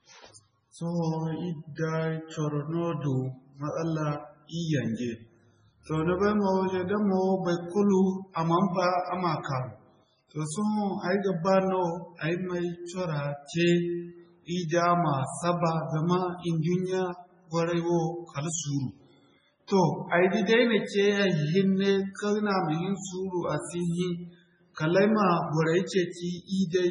Sohõ ir da coro no du masala, ir yaŋje. Toh ni bay mo, sedan mo baikulu man ba a ma kaarum. Toh sohõ ay ga baa no ay ma ay cora cee ir da ma saba, zama idunya gwaray wo kala suuru. Toh ay di da ay na ce ay hinne kane a ma hinsuru a si hin kala ay ma boray ceeci i day,